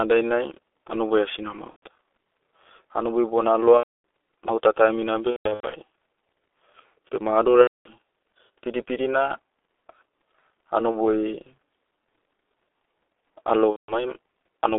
dainai, hanoboi asina mahuta. Hanoboi ibona aloam, mahuta taimina beh dabai. Bema adorai, pidipidina, hanoboi, alou amaim, hanoboi